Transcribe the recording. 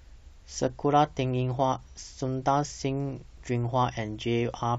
Sakura Teng Ying Hua Santokh Singh Grewal and J R